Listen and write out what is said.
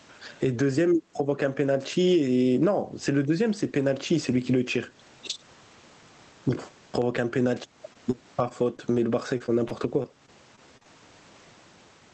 Et deuxième, il provoque un penalty. Et non, c'est le deuxième, c'est penalty, c'est lui qui le tire. Ils provoquent un pénalty, pas faute, mais le Barça, ils font n'importe quoi.